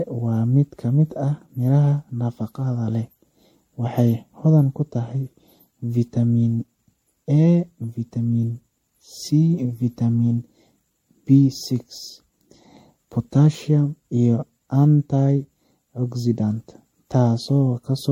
waa mid ka mid ah miraha nafaqada leh. Waxay hodan ku tahay vitamin A vitamin C vitamin B6, potassium, iyo antioxidants, taasoo ka